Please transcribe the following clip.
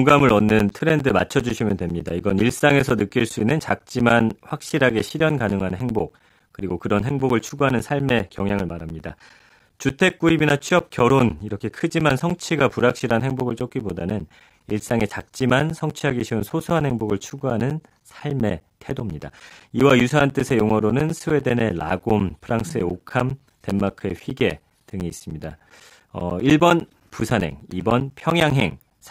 공감을 얻는 트렌드 맞춰주시면 됩니다. 이건 일상에서 느낄 수 있는 작지만 확실하게 실현 가능한 행복, 그리고 그런 행복을 추구하는 삶의 경향을 말합니다. 주택 구입이나 취업, 결혼 이렇게 크지만 성취가 불확실한 행복을 쫓기보다는 일상의 작지만 성취하기 쉬운 소소한 행복을 추구하는 삶의 태도입니다. 이와 유사한 뜻의 용어로는 스웨덴의 라곰, 프랑스의 음. 옥함, 덴마크의 휘게 등이 있습니다. 어, 1번 부산행, 2번 평양행,